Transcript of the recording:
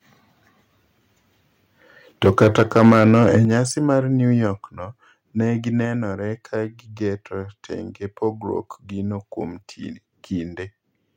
To kata kamano e nyasi mar New York no ,ne ginenore ka giketo tenge pogruok gino kuom kinde.